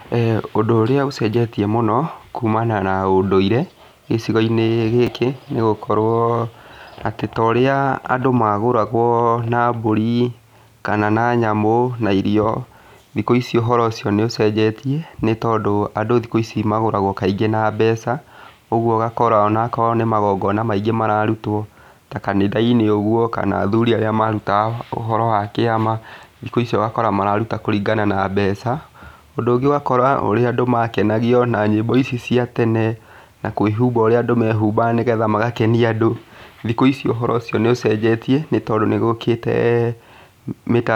eeh Ũndũ ũrĩa ũcenjetie mũno, kumana na ũndũire, gĩcigo-inĩ gĩkĩ, nĩ gũkorwo atĩ ta ũrĩa andũ magũragwo na mbũri, kana na nyamũ, na irio. Thikũ ici ũhoro ũcio nĩ ũcenjetie, nĩ tondũ andũ thikũ ici magũragwo kaingĩ na mbeca, ũguo ũgakora ona akorwo nĩ magongona maingĩ mararutwo ta kanitha-inĩ ũguo, kana athuri arĩa marutaga ũhoro wa kĩama, thikũ ici ũgakora mararuta kũringana na mbeca. Ũndũ ũngĩ ũgakora ũrĩa andũ makenagio na nyĩmbo ici cia tene, na kwĩhumba ũrĩa andũ mehumbaga nĩgetha magakenia andũ, thikũ ici ũhoro ũcio nĩ ũcenjetie, nĩ tondũ nĩ gũkĩte